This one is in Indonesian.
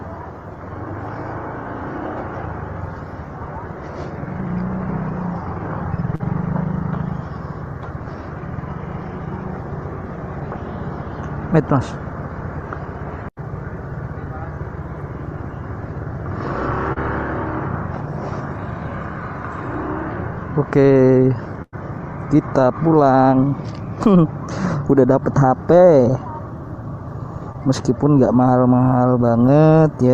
medmas oke kita pulang udah dapet HP meskipun nggak mahal-mahal banget